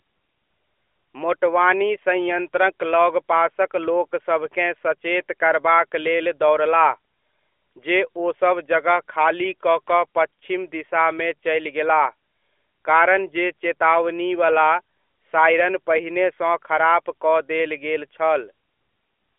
मोटवानी संयन्त्रक लगपासक लोकसभकेँ सचेत करबाक लेल दौड़लाह, जे ओसभ जगह खाली कऽ कऽ पच्छिम दिशामे चलि गेलाह, कारण जे चेतावनीवला सायरन पहिनेसँ खराप कऽ देल गेल छल।